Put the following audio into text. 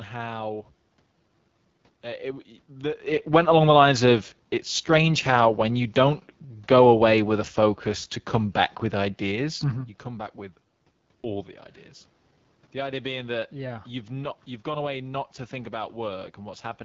how uh, it the, it went along the lines of it's strange how when you don't go away with a focus to come back with ideas, mm-hmm. you come back with all the ideas. The idea being that yeah. you've not you've gone away not to think about work and what's happened